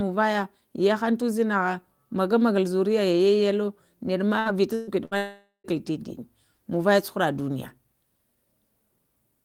muŋ vaya, yəhəŋ tuzənahaŋ məgə-məgəl zuriya, yəyəyəlo nəɗu ma vita suwiɗə kulo tuŋdini munvəyə cu hara dunya